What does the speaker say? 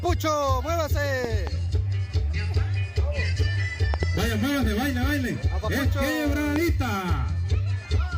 Papucho, muévase. Vaya, muévase, baile, baile. Es quebradita.